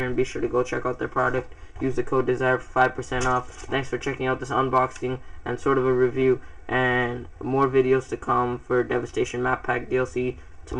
and be sure to go check out their product use the code desire for 5% off thanks for checking out this unboxing and sort of a review and more videos to come for Devastation Map Pack DLC